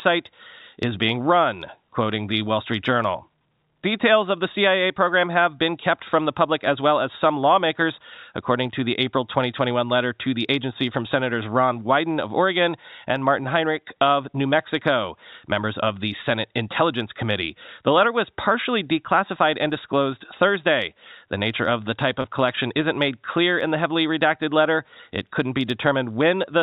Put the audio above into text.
oversight is being run, quoting the Wall Street Journal. Details of the CIA program have been kept from the public as well as some lawmakers, according to the April 2021 letter to the agency from Senators Ron Wyden of Oregon and Martin Heinrich of New Mexico, members of the Senate Intelligence Committee. The letter was partially declassified and disclosed Thursday. The nature of the type of collection isn't made clear in the heavily redacted letter. It couldn't be determined when the